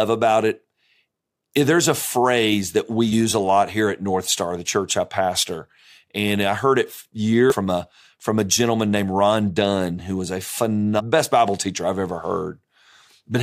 about it? there's a phrase that we use a lot here at North Star, the church I pastor, and I heard it years from a from a gentleman named Ron Dunn, who was a phenomenal best Bible teacher I've ever heard. But